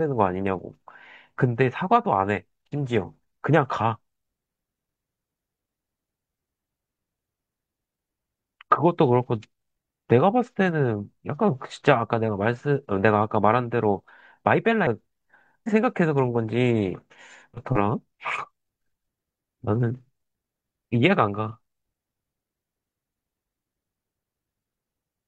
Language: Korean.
되는 거 아니냐고. 근데 사과도 안 해. 심지어. 그냥 가. 그것도 그렇고, 내가 봤을 때는 약간 그 진짜 아까 내가 말씀, 어, 내가 아까 말한 대로 마이벨라의 생각해서 그런 건지 그렇더라. 나는 이해가 안 가.